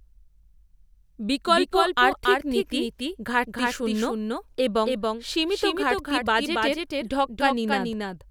বিকল্প আর্থিক নীতি ঘাটতিশূন্য এবং সীমিত ঘাটতি বাজেটের ঢক্কা নিনাদ